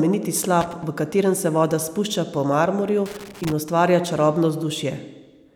znameniti slap, v katerem se voda spušča po marmorju in ustvarja čarobno vzdušje.